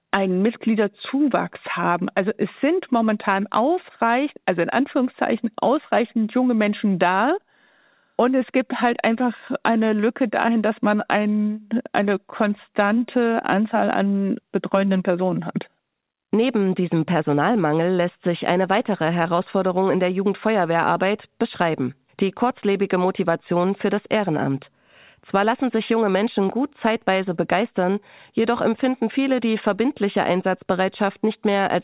einen Mitgliederzuwachs haben. Also es sind momentan ausreichend, also in Anführungszeichen ausreichend junge Menschen da, und es gibt halt einfach eine Lücke dahin, dass man ein, eine konstante Anzahl an betreuenden Personen hat. Neben diesem Personalmangel lässt sich eine weitere Herausforderung in der Jugendfeuerwehrarbeit beschreiben. Die kurzlebige Motivation für das Ehrenamt. Zwar lassen sich junge Menschen gut zeitweise begeistern, jedoch empfinden viele die verbindliche Einsatzbereitschaft nicht mehr als